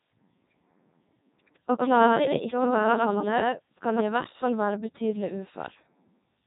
Og klarer de ikke å være halvdau, skal de i hvert fall være betydelig ufør.